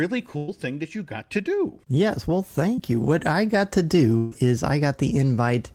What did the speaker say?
really cool thing that you got to do. Yes, well, thank you. What I got to do is I got the invite